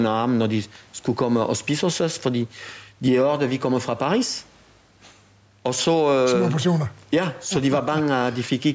armen, når de skulle komme og spise hos os, fordi de hørte, at vi kommer fra Paris. Og så... Øh, Små portioner. Ja, så de var bange, at de fik